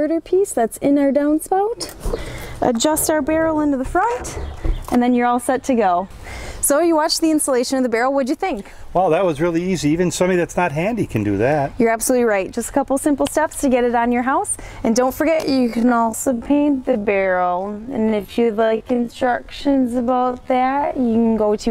piece that's in our downspout, adjust our barrel into the front, and then you're all set to go. So you watched the installation of the barrel. What'd you think? Wow, that was really easy. Even somebody that's not handy can do that. You're absolutely right. Just a couple simple steps to get it on your house. And don't forget, you can also paint the barrel. And if you'd like instructions about that, you can go to